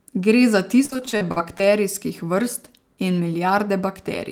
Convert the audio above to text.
Gre za tisoče bakterijskih vrst in milijarde bakterij.